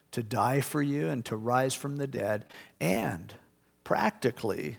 to die for you and to rise from the dead, and practically